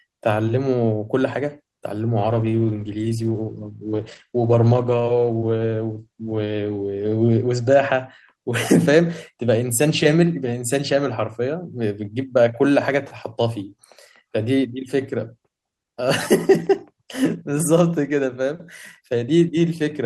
تعلمه كل حاجة تعلمه عربي وانجليزي و... و... وبرمجة و... و... و... وسباحة و- فاهم تبقى انسان شامل يبقى انسان شامل حرفيا بتجيب بقى كل حاجة تحطها فيه فدي دي الفكرة بالظبط كده فاهم فدي دي الفكره